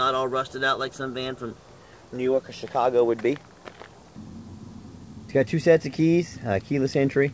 not all rusted out like some van from New York or Chicago would be. It's got two sets of keys, uh, keyless entry, a